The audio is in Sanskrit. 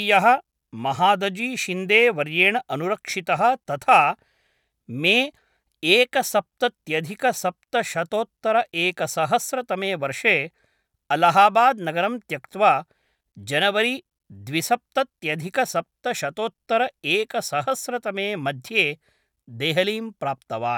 महादजी शिन्दे वर्येण अनुरक्षितः तथा मे एकसप्तत्यधिकसप्तशतोत्तरएकसहस्रतमे वर्षे अल्लाहाबाद् नगरं त्यक्त्वा जनवरी द्विसप्तत्यधिकसप्तशतोत्तरएकसहस्रतमे मध्ये देहलीं प्राप्तवान्।